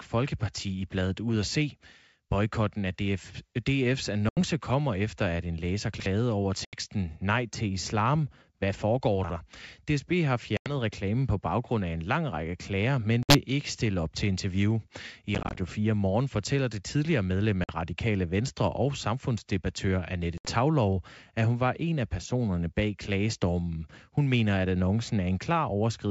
Folkeparti i bladet Ud og Se. Boykotten af DF, DF's annonce kommer efter, at en læser klagede over teksten Nej til islam hvad foregår der? DSB har fjernet reklamen på baggrund af en lang række klager, men vil ikke stille op til interview. I Radio 4 Morgen fortæller det tidligere medlem af Radikale Venstre og samfundsdebattør Annette Tavlov, at hun var en af personerne bag klagestormen. Hun mener, at annoncen er en klar overskridelse